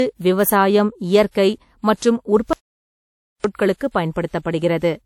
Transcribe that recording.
விவசாயம், இயற்கை மற்றும் உற்பத்தி பொருட்களுக்குப் பயன்படுத்தப்படுகிறது.